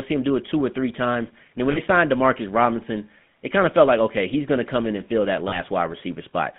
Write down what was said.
to see him do it two or three times. And then when signed Demarcus Robinson, it kind of felt like okay, he's going to come in and fill that last wide receiver spot.